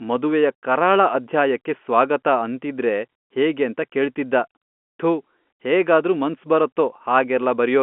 ಮದುವೆಯ ಕರಾಳ ಅಧ್ಯಾಯಕ್ಕೆ ಸ್ವಾಗತ ಅಂತಿದ್ರೆ ಹೇಗೇಂತ ಕೇಳ್ತಿದ್ದ. ಥು ಹೇಗಾದ್ರೂ ಮನ್ಸ್ ಬರತ್ತೋ ಹಾಗೆಲ್ಲ ಬರ್ಯೋಕೆ!